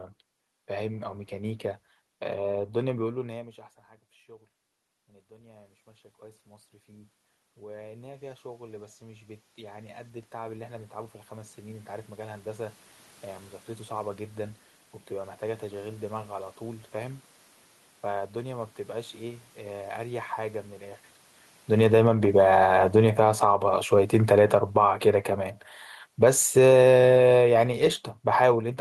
فاهم او ميكانيكا آه، الدنيا بيقولوا ان هي مش احسن حاجه في الشغل وان الدنيا مش ماشيه كويس في مصر فيه وان هي فيها شغل بس مش بت يعني قد التعب اللي احنا بنتعبه في الخمس سنين انت عارف مجال هندسه آه، مذاكرته صعبه جدا وبتبقى محتاجه تشغيل دماغ على طول فاهم فالدنيا ما بتبقاش ايه آه، اريح حاجه من الاخر الدنيا دايما بيبقى الدنيا فيها صعبه شويتين تلاتة اربعه كده كمان بس آه، يعني قشطة بحاول انت عامة